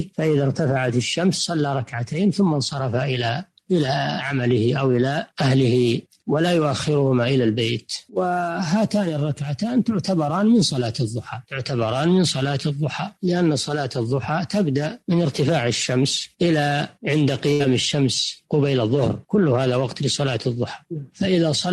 فإذا ارتفعت الشمس صلى ركعتين ثم انصرف إلى إلى عمله أو إلى أهله ولا يؤخرهما إلى البيت وهاتان الركعتان تعتبران من صلاة الضحى تعتبران من صلاة الضحى لأن صلاة الضحى تبدأ من ارتفاع الشمس إلى عند قيام الشمس قبيل الظهر كل هذا وقت لصلاة الضحى فإذا صلى